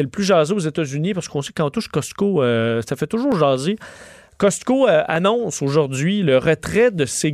le plus jaser aux États-Unis, parce qu'on sait quand touche Costco... Euh, ça fait toujours jaser. Costco euh, annonce aujourd'hui le retrait de ses